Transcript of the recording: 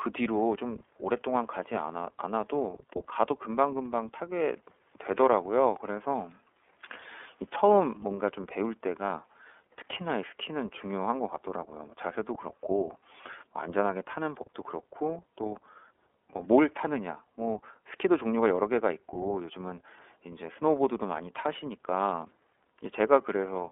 그 뒤로 좀 오랫동안 가지 않아, 않아도 또 가도 금방금방 타게 되더라고요. 그래서 이 처음 뭔가 좀 배울 때가 특히나 이 스키는 중요한 것 같더라고요. 뭐 자세도 그렇고 뭐 안전하게 타는 법도 그렇고 또 뭐 뭘 타느냐. 뭐 스키도 종류가 여러 개가 있고 요즘은 이제 스노보드도 많이 타시니까 제가 그래서